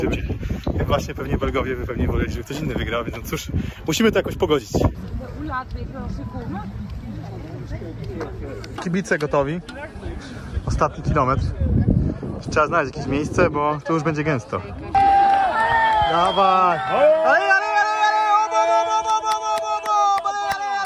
żeby właśnie pewnie Belgowie by pewnie woleli, żeby ktoś inny wygrał, więc no cóż, musimy to jakoś pogodzić. Kibice gotowi. Ostatni kilometr. Trzeba znaleźć jakieś miejsce, bo tu już będzie gęsto. Dawaj!